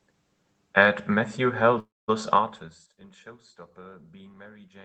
add Matthew Helders artist in Showstopper Being Mary